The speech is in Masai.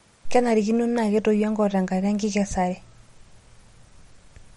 Kenarikino naaketoyio enkop tenkata enkikesare.